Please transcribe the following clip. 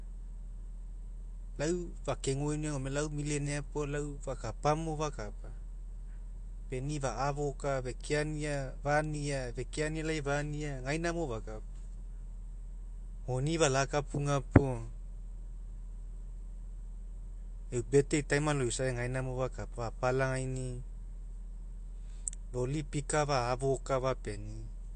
lau fake goiniau gone lau millionaire puo lau fakapamo lakapa fapenii fa'afa oka fekemai laj gaina fou fakapa moni falakapuga puo e'u birthday time aloisai gaina mo fakapa fapalagaini'i loli pika fa'afa oka fapenii